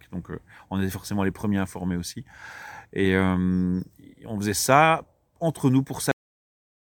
donc euh, on était forcément les premiers informés aussi. Et on faisait ça entre nous pour